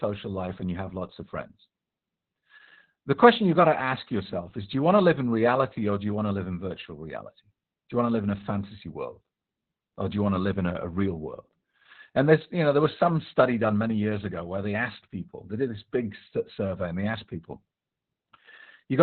social life and you have lots of friends. The question you've got to ask yourself is do you want to live in reality or do you want to live in virtual reality? Do you want to live in a fantasy world or do you want to live in a, a real world? And there's, you know, there was some study done many years ago where they asked people, they did this big survey and they asked people, you